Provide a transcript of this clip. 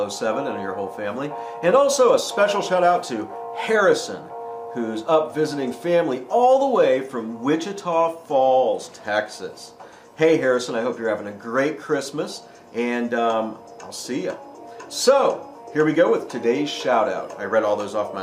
007 and your whole family. And also a special shout out to Harrison who's up visiting family all the way from Wichita Falls, Texas. Hey Harrison, I hope you're having a great Christmas and um, I'll see you. So, here we go with today's shout out. I read all those off my